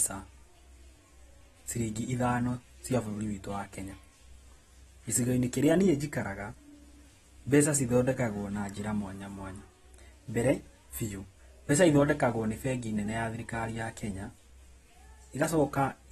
ciringi ithano cia bũrũri witũ wa Kenya. Gĩcigo-inĩ kĩrĩa niĩ njikaraga, mbeca ci thondekagwo na njĩra mwanya mwanya. Mbere biũ mbeca ithondekagwo nĩ bengi nene ya thirikari ya Kenya, igacoka